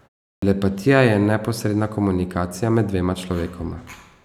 Telepatija je neposredna komunikacija med dvema človekoma.